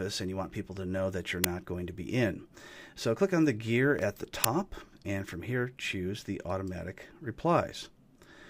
and you want people to know that you're not going to be in. So click on the gear at the top and from here choose the automatic replies.